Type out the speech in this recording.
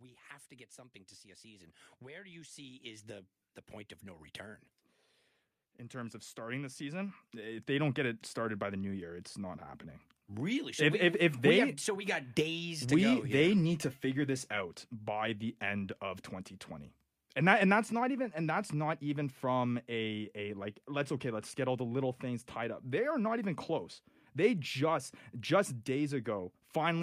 we have to get something to see a season? Where do you see is the, the point of no return? In terms of starting the season, if eh, they don't get it started by the new year, it's not happening. Really? So if, we, if, if they we have, so we got days to we, go. Here. They need to figure this out by the end of 2020 and that and that's not even and that's not even from a a like let's okay let's get all the little things tied up they are not even close they just just days ago finally